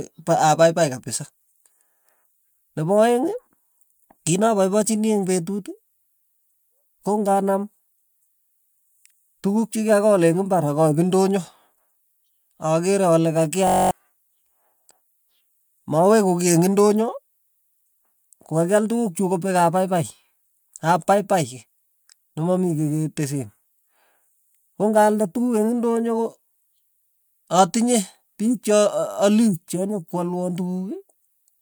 ap- apaipai kapisa, nepo aeng', kii na paipachini eng' petut. ko ng'anam tukuk chekyakool eng' imbar ak aip ndonyo, akere ale kakial, maweku kiy eng' indonyo kokakial tukuk chuk kopek apaipai, apaipai nemamii kei ketesen, kong'aalde tukuk eng' indonyo ko atinye pik cho a- alik chanyokwalwan tukuk,